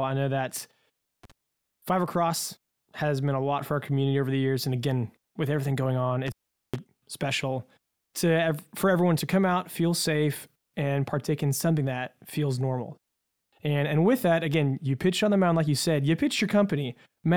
I know that Five Across has been a lot for our community over the years. And again, with everything going on, it's special to for everyone to come out, feel safe, and partake in something that feels normal. And and with that, again, you pitch on the mound, like you said, you pitch your company.